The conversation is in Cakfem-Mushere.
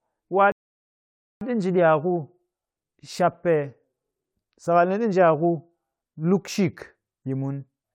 waa ɗi nji ɗi a ku shap pee. Sakal ni ɗi nji ɗi a ku lukshik yi mun.